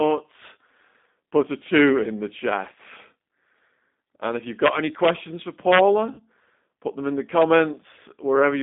Consort, put a two in the chat. And if you've got any questions for Paula, put them in the comments wherever you